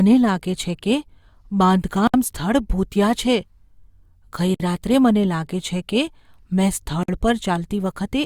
મને લાગે છે કે બાંધકામ સ્થળ ભૂતિયા છે. ગઈ રાત્રે મને લાગે છે કે મેં સ્થળ પર ચાલતી વખતે